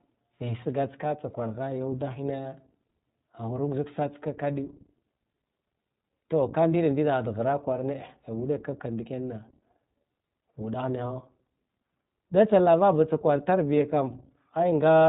sga tska tsa kwar gaha ya uda hine awura sa tska ka diw to ka ndiɗa ndiɗa ha da hra kwarane awuɗa kakka ndiken na wudah niho da tsa lava ba tsa kwaritar biya kam ai nga